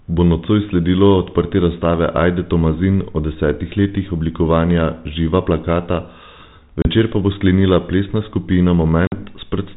bo nocoj sledilo odprtje razstave Ajde Tomazin o desetih letih oblikovanja Živa plakata, večer pa bo sklenila plesna skupina Moment s